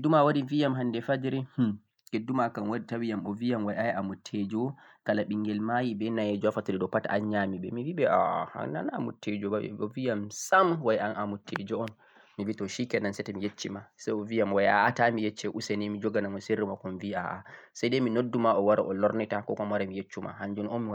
maa wari bii yam hannde fajiri hmm, keddu maa kam wari tawiyam o bii way ay a mutte jo kala ɓinngel mayi be nayejo haa fattude ɗo fu an nyaam, mi bii ɓe aah an nanah a mutteejo ba, o bi yam sam way an a mutteejo un. Mi bi to 'shikenan' say to mi yecci maa, say o bii yam way aah tah miyecce useni mi joganamoh sirri maakoo, mi bi aah say ni mi noddu ma o wara o lornita 'ko kuma' mi wara mi yeccuma hannjum on mi